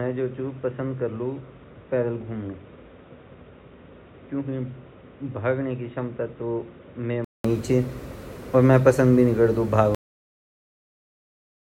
मि जु ची दौड़ पसंद करोलु किलेकी मेरी उम्र अभी इति बड़ी नी वे अर ये उम्र मा दौड़ चैन तबतक दौड़ा जबतक हमते आपरी मंजिल नि मिल अर जब मंजिल मिल जैली ता वख्मु मै अपरा दौड़न पसंद कर दयालु